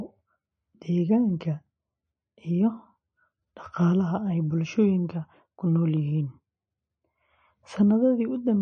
deegaanka iyo dhaqaalaha ee bulshooyinka ay ku nool yihiin. Sanadihii u